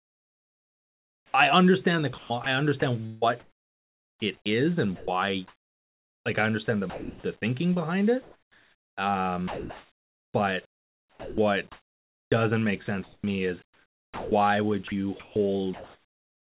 I understand the call. I understand what it is and why. Like I understand the the thinking behind it, um, but what doesn't make sense to me is why would you hold